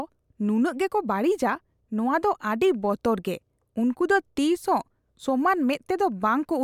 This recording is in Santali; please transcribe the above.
ᱱᱩᱱᱟᱹᱜ ᱜᱮᱠᱚ ᱵᱟᱹᱲᱤᱡᱼᱟ, ᱱᱚᱶᱟ ᱫᱚ ᱟᱹᱰᱤ ᱵᱚᱛᱚᱨᱜᱮ ᱾ᱩᱱᱠᱩ ᱫᱚ ᱛᱤᱥᱦᱚᱸ ᱥᱚᱢᱟᱱ ᱢᱮᱸᱫ ᱛᱮᱫᱚ ᱵᱟᱝᱠᱚ